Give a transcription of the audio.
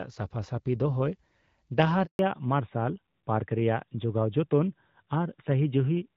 ᱥᱟᱯᱷᱟᱼᱥᱟᱯᱷᱤ ᱫᱚᱦᱚᱭ, ᱰᱟᱦᱟᱨ ᱨᱮᱭᱟᱜ ᱢᱟᱨᱥᱟᱞ, ᱯᱟᱨᱠ ᱨᱮᱭᱟᱜ ᱡᱳᱜᱟᱣᱡᱚᱛᱚᱱ ᱟᱨ ᱥᱟᱦᱤ ᱡᱩᱦᱤ